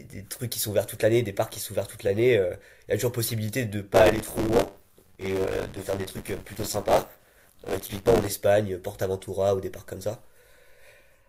des trucs qui sont ouverts toute l'année, des parcs qui sont ouverts toute l'année, euh, il y a toujours possibilité de pas aller trop loin et euh, de faire des trucs euh, plutôt sympas, Euh, typiquement en Espagne, Portaventura ou des parcs comme ça.